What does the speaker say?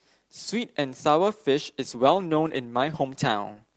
sweet and sour fish is well known in my hometown